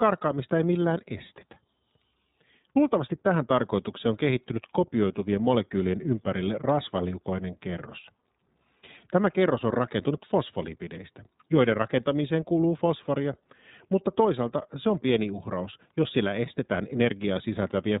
karkaamista ei millään estetä. Luultavasti tähän tarkoitukseen on kehittynyt kopioituvien molekyylien ympärille rasvaliukoinen kerros. Tämä kerros on rakentunut fosfolipideistä, joiden rakentamiseen kuluu fosforia, mutta toisaalta se on pieni uhraus, jos sillä estetään energiaa sisältävien